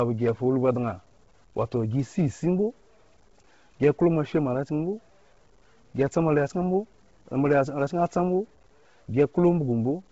bagi ya faulbu ya faulbu dŋa wato gi sisi mbo, gi klo moahe moare chken mbo. gi tsa moare atsan mbo moarecken atsa mbo, gi klo umbugu mbo,